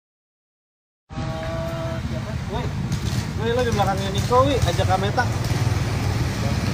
Wih, lo di belakangnya Niko, wih, ajak kameta.